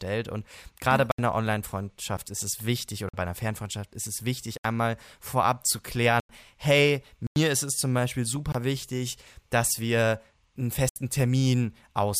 Und gerade bei einer Online-Freundschaft ist es wichtig oder bei einer Fernfreundschaft ist es wichtig, einmal vorab zu klären, hey, mir ist es zum Beispiel super wichtig, dass wir einen festen Termin